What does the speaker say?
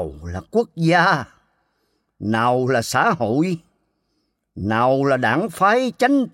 là quốc gia nào là xã hội nào là đảng phái chánh